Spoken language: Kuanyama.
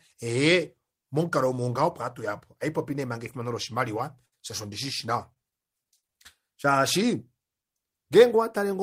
ee momukalo omo ngaho opo hatuyapo ohaipopi neemanga efimano loshimaliwa shaashi ondishishi nawa shaashi ngeenge owatale ngoo